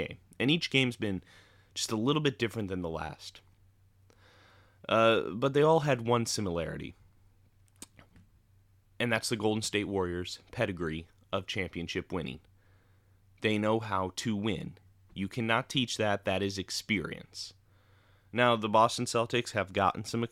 game, and each game's been just a little bit different than the last. Uh, but they all had one similarity, and that's the Golden State Warriors' pedigree of championship winning. They know how to win. You cannot teach that, that is experience. Now, the Boston Celtics have gotten some